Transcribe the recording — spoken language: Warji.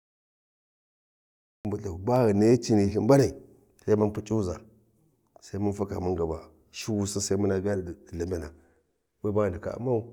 mbumbulau ba ghi nahyi ci nilthi mbanai sai mun puc’uzai sai mun faka mun gaba shuwu sis ai muna vya di lhambena we ba ghu ndaka ummau